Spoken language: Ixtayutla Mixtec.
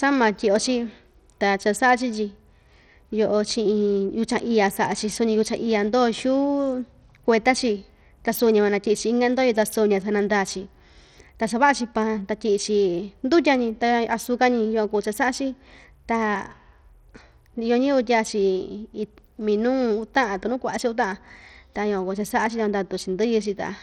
sama tyiꞌyo‑chi ta cha saꞌa‑chi tyi yoꞌo chiꞌin yuchan iya saꞌa‑chi suñi yuchan iya ndoo xuu kueta‑chi ta suñi yukuan natyiꞌi‑chi inka ndoyo ta suñi van sanandaa‑chi ta savaꞌa‑chi paan ta tyiꞌi‑chi ndutya‑ñi ta azuca‑ñi yukuan kuu cha saꞌa‑chi ta iyo ñiyɨvɨ tyaa‑chi minuu uu taꞌan tunu kuaꞌa‑chi uu taꞌan ta yukuan kuu cha saꞌa‑chi ta ndatu‑chi ndɨyɨ‑chi ta